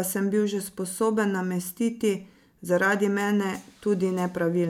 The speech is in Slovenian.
sem bil pa že sposoben namestiti, zaradi mene tudi nepravilno.